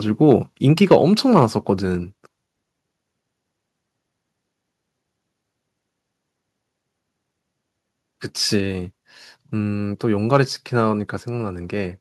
인기가 엄청 많았었거든. 그치. 음, 또 용가리 치킨 하니까 생각나는 게